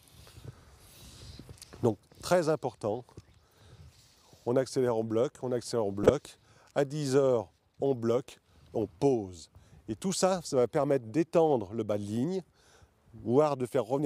Donc très important, on accélère on bloc, on accélère on bloc. À 10 heures, on bloque, on pose. Et tout ça, ça va permettre d'étendre le bas de ligne, voire de faire revenir